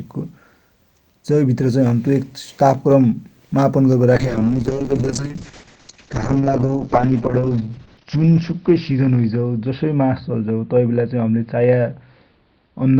जै भित्र चाहि हम एक तापक्रम मापन गरिवटि राख्या हुनु, जैले गर्दा चाहि घाम लागौ, पानी पडौ, जुनसुकै सिजन होइझौ, जसोइ मास चलिझौ तैवेला चाहि हमले चाह्या